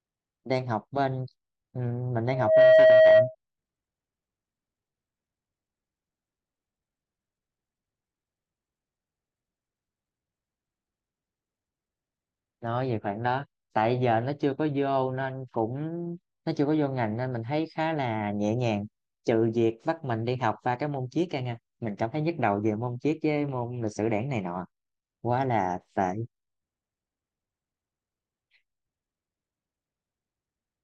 đang học bên ừ, mình đang học bên C cộng cộng nói về khoảng đó tại giờ nó chưa có vô nên cũng nó chưa có vô ngành nên mình thấy khá là nhẹ nhàng trừ việc bắt mình đi học ba cái môn triết ra nha mình cảm thấy nhức đầu về môn triết với môn lịch sử đảng này nọ quá là tệ